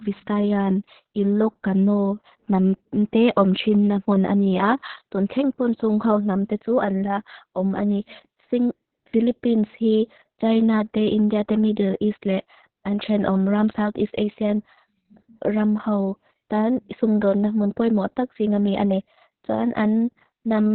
vistayan ilok gano nam nte om chin namon ani a. Tun cheng pon sung ho nam te tu an la om ani, Philippines hi China te India te Middle East le. An chen om ram South East Asian ram ho. Tan isung don namon poi motak si ngami ani. Tuan an